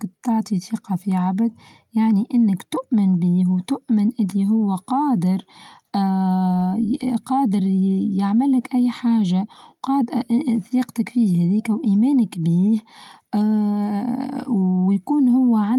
بتعطي ثقة في عبد يعني أنك تؤمن بيه وتؤمن أن هو قادر آآ قادر يعمل لك أي حاچة قاد ثقتك فيه هذيكا وإيمانك بيه آآ ويكون هو